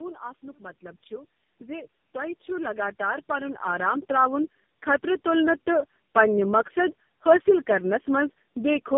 آسنُک مطلب چُھ زِ تۄہہ چُھ لَگاتار پَنُن آرام ترٛاون خطرٕ تُلٕنہِ تہٕ پَنٕنہِ مقصد حٲصِل کرنَس منٛز بےٚ